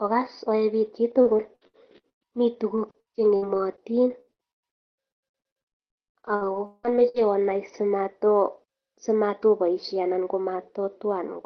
okas chito tugul, mi tuguk en ematin ako komache si onai si matobaisye anan ko mato